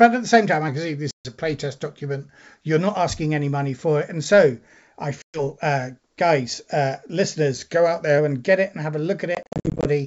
but at the same time i can see this playtest document you're not asking any money for it and so i feel uh, guys uh, listeners go out there and get it and have a look at it everybody